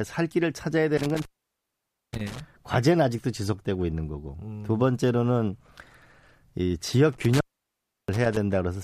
살 길을 찾아야 되는 과제는 아직도 지속되고 있는 거고. 음. 두 번째로는 이 지역 된다 그래서